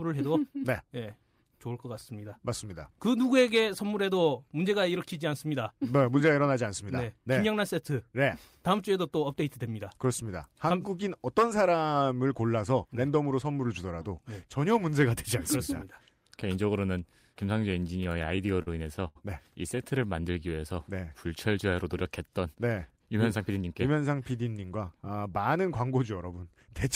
해도 네. 네. 좋을 것 같습니다. 맞습니다. 그 누구에게 선물해도 문제가 일으키지 않습니다. 네, 문제가 일어나지 않습니다. 네. 네. 김영란 세트. 네. 다음 주에도 또 업데이트 됩니다. 그렇습니다. 한국인 어떤 사람을 골라서 네. 랜덤으로 선물을 주더라도 네. 전혀 문제가 되지 않습니다. 그렇습니다. 개인적으로는 김상조 엔지니어의 아이디어로 인해서 네. 이 세트를 만들기 위해서 네. 불철주야로 노력했던 네. 유면상 PD님께 유면상 PD님과 아, 많은 광고주 여러분 대체